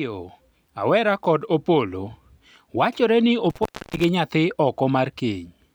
Zario:awera kod Opolo:Wachore ni nyathi oko mar keny